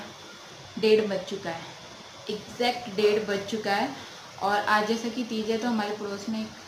डेढ़ बज चुका है एग्जैक्ट डेढ़ बज चुका है और आज जैसा कि तीज है तो हमारे पड़ोस में एक